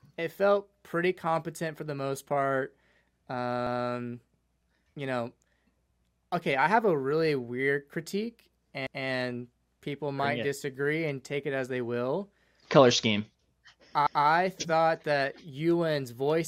it felt pretty competent for the most part. Um, you know, okay, I have a really weird critique, and people might disagree and take it as they will. Color scheme. I thought that Ewan's voice